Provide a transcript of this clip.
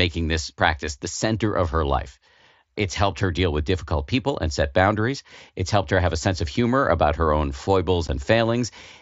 making this practice the center of her life. It's helped her deal with difficult people and set boundaries. It's helped her have a sense of humor about her own foibles and failings.